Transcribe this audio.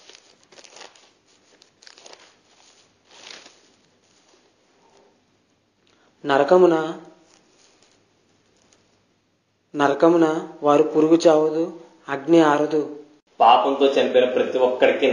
నరకమున నరకమున వారు పురుగు చావదు అగ్ని ఆరదు పాపంతో చనిపోయిన ప్రతి ఒక్కరికి